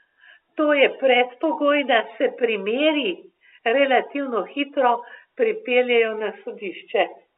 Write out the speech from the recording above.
To je predpogoj, da se primeri relativno hitro pripeljejo na sodišče.